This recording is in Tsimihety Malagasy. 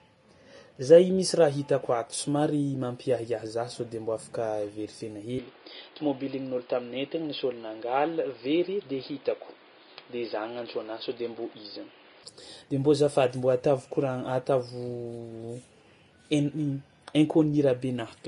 Za i misy raha hitako ato somary mampiahiahy za sao de mbô afaka verifiena hely, tômôbin'ny ôlo taminay tany nisy ôlo nangal- very de hitako de za agnantso anà sao de mbô i zany, de mbô azafady mbô atavo koran- atavo en- i- inconnu rahabenaha to,